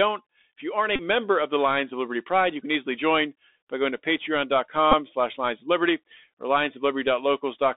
don't, if you aren't a member of the Lions of Liberty Pride, you can easily join by going to patreon.com slash Lions of Liberty or lionsofliberty.locals.com